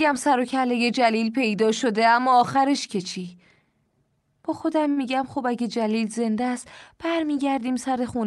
سر و کله جلیل پیدا شده اما آخرش که چی خودم میگم خب اگه جلیل زنده است برمیگردیم سر خونه